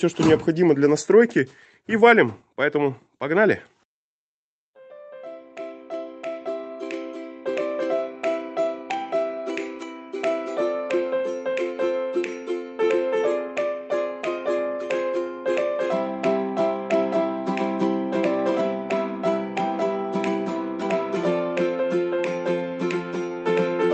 все, что необходимо для настройки. И валим. Поэтому погнали.